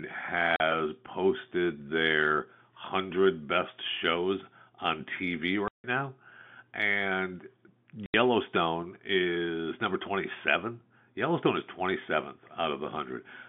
has posted their 100 best shows on TV right now. And Yellowstone is number 27. Yellowstone is 27th out of the 100.